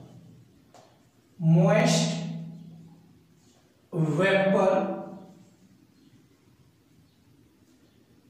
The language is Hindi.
moist vapor